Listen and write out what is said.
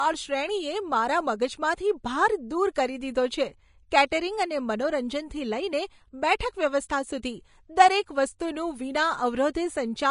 શ્રેણીએ મારા મગજમાંથી ભાર દૂર કરી દીધો છે કેટરિંગ અને મનોરંજનથી લઈને બેઠક વ્યવસ્થા સુધી, દરેક વસ્તુનું વિના અવરોધે સંચાલન